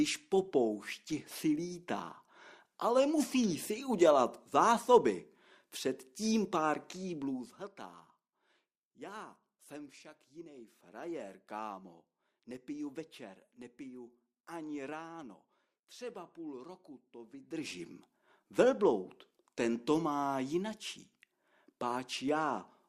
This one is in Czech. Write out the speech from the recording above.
když po poušti si lítá. Ale musí si udělat zásoby, před tím pár kýblů zhltá. Já jsem však jiný frajer, kámo. Nepiju večer, nepiju ani ráno. Třeba půl roku to vydržím. Velbloud, ten to má jinačí. Páč já,